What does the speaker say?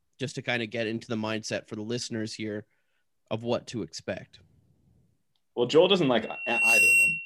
just to kind of get into the mindset for the listeners here of what to expect. Well, Joel doesn't like either of them.